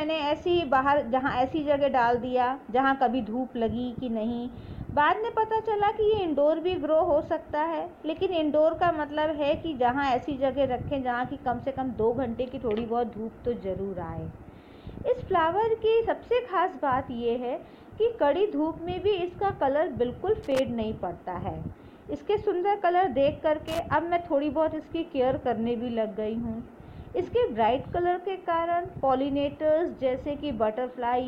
मैंने ऐसे ही बाहर जहाँ ऐसी जगह डाल दिया जहाँ कभी धूप लगी कि नहीं बाद में पता चला कि ये इंडोर भी ग्रो हो सकता है लेकिन इंडोर का मतलब है कि जहाँ ऐसी जगह रखें जहाँ की कम से कम दो घंटे की थोड़ी बहुत धूप तो ज़रूर आए इस फ्लावर की सबसे ख़ास बात यह है कि कड़ी धूप में भी इसका कलर बिल्कुल फेड नहीं पड़ता है इसके सुंदर कलर देख करके अब मैं थोड़ी बहुत इसकी केयर करने भी लग गई हूँ इसके ब्राइट कलर के कारण पॉलिनेटर्स जैसे कि बटरफ्लाई